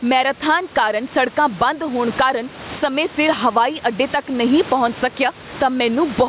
marathon ਕਾਰਨ ਸੜਕਾਂ ਬੰਦ ਹੋਣ ਕਾਰਨ ਸਮੇਂ ਸਿਰ ਹਵਾਈ ਅੱਡੇ ਤੱਕ ਨਹੀਂ ਪਹੁੰਚ ਸਕਿਆ ਤਾਂ ਮੈਨੂੰ